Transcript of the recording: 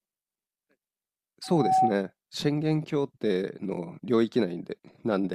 そうですね。宣言協定の領域内で、なん